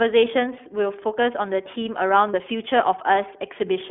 conversations will focus on the theme around the Future of us exhibition